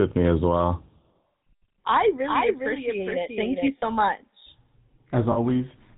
with me as well. I really appreciate it. Thank you so much. As always,